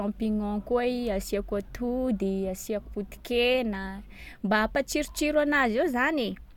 champignon koa i, asiàko atody, asiàko poti-kena. Mba hampatsirotsiro anazy eo zany e.